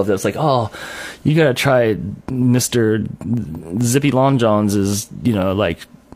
that's like, oh, you gotta try Mr. Zippy Long John's is you know like